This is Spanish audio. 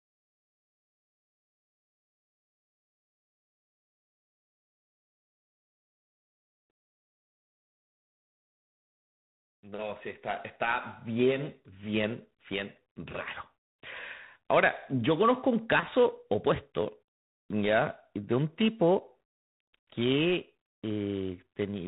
No, sí, está, está bien, bien, bien raro. Ahora, yo conozco un caso opuesto, ¿ya? De un tipo que eh, teni-